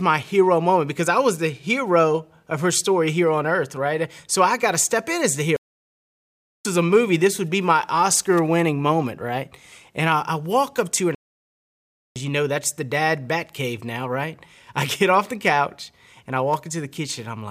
my hero moment because I was the hero of her story here on earth, right? So I got to step in as the hero. was a movie, this would be my Oscar winning moment, right? And I, I, walk up to her and because you know that's the dad bat cave now, right? I get off the couch and I walk into the kitchen. I'm